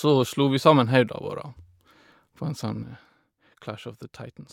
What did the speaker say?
så slo vi sammen hodene våre på en sånn Clash of the Titans.